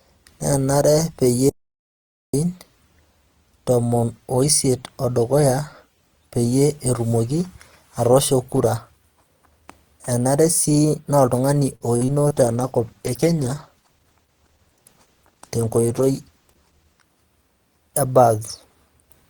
nenare peyiee ilarun tomon oisiet odukuya peyie etumoki atoosho kura enare sii naa oltung'ani oino tena kop e Kenya tenkoitoi ee birth